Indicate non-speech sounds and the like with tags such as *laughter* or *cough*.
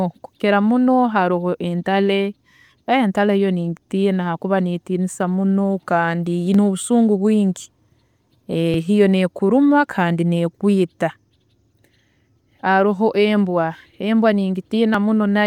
kukira muno haroho entare, entare yo ningitiina hakuba netiinisa muno kandi eyine obusungu bwingi, *hesitation* hiyo nekuruma kandi nekwiita, haroho embwa, embwa ningitiina muno